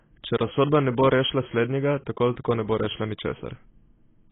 Če razsodba ne bo rešila slednjega, tako ali tako ne bo rešila ničesar!